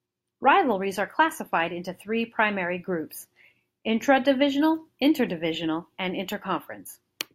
Rivalries are classified into three primary groups; intradivisional, interdivisional, and interconference.